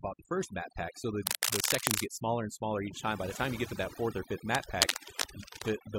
bought the first map pack. So the, the sections get smaller and smaller each time. By the time you get to that fourth or fifth map pack, the the